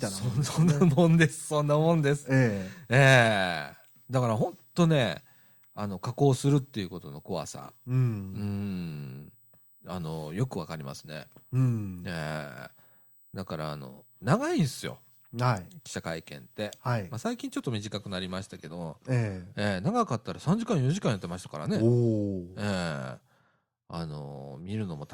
たいなね、そんなもんです。そんなもんです。ええ。ええ。だから本当ね、あの、加工するっていうことの怖さ。うん。うん。あの、よくわかりますね。うん。えー、だから、あの、長いんですよ。はい、記者会見って、はいまあ、最近ちょっと短くなりましたけど、えーえー、長かったら3時間4時間やってましたからね、おえーあの見るのも